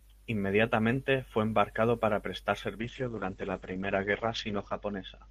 Inmediatamente fue embarcado para prestar servicio durante la Primera Guerra Sino-japonesa.